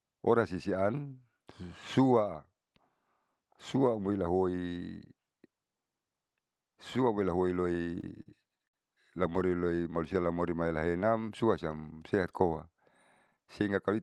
orang sisian sua sua amoilahuoi sua amoilahuoi lamoriloi malusia lamoriloi mailaheinam suasiam sehatkoa. Sehinggah kalo